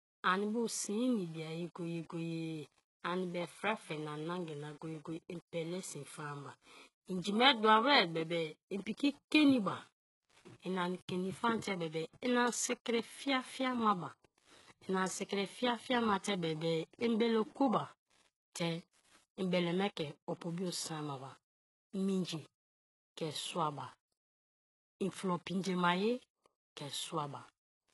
Ani bu sii na ibi-a go- go-e, ani frefena nangina go- go-e, ipele sin faan ba; inji dua wei bebe ipiki kani ba; ani kani faan te bebe ini a sikri fia fia ma ba; en an si kri fia fia ma te bebe; en bele kwo ba te ien bele me ke opoo bo semaba minji ke sua ba, en flo pee